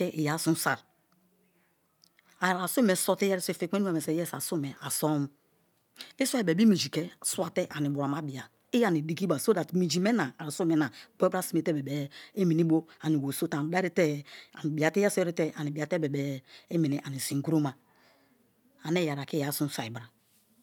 i arusun soi̱ a̱ arusun me sote̱ iyeri so nimiwa mine-so arusun me asom. I swa i bebe-e i minji ke swate ani dwama bia i̱ ani diki ba so̱ that minji me na arusun me na gboru bra sime te bebe-e i meni bo ani weriso te ani dari te-e ani biate iyeriso erite ani bia te bebe-e i meni ani sin kuro ma ane yeri a̱ ke i̱ arusun soi bra.